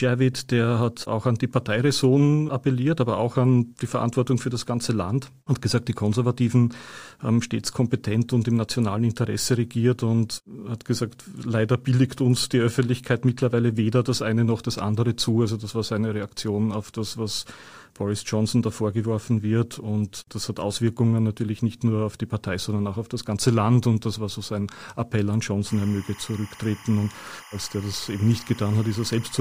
Javid, der hat auch an die Parteireson appelliert, aber auch an die Verantwortung für das ganze Land und gesagt, die Konservativen haben stets kompetent und im nationalen Interesse regiert und hat gesagt, leider billigt uns die Öffentlichkeit mittlerweile weder das eine noch das andere zu. Also das war seine Reaktion auf das, was Boris Johnson da vorgeworfen wird. Und das hat Auswirkungen natürlich nicht nur auf die Partei, sondern auch auf das ganze Land. Und das war so sein Appell an Johnson, er möge zurücktreten. Und als der das eben nicht getan hat, ist er selbst